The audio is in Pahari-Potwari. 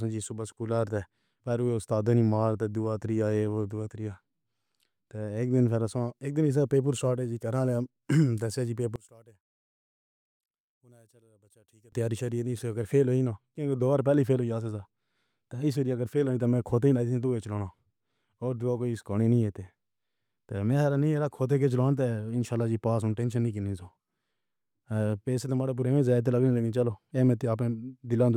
سے جی صبح سکول اور پھر اُستاد نے مار دیتا تو دعا تیری ہے او دعا تیری ہے۔ اک دن پھر اک دن پیپر شروع کرو نہ دس بجے پیپر شروع ہونا۔ بچہ ٹھیک ہے۔ تیاری جسم نہیں فیل ہو جاؤں نہ کیونکہ دو بار پہلے فیل ہو جاؤ۔ ایسے تو اسی سے اگر فیل ہوئی تو میں خود ہی نہیں دوسروں کو اور کوئی نہیں۔ ایہ تے میرا نہیں ہے۔ کھوٹے کے چلانے پر انشاءاللہ جی پاس ہوں۔ ٹینشن نہیں کی۔ نہ جو پیسٹ بڑے پورے میں جاتے لگے۔ لیکن چلو میں آپ دلانڈو